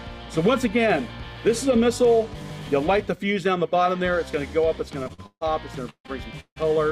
So once again, this is a missile. you light the fuse down the bottom there. It's going to go up. It's going to pop. It's going to bring some color.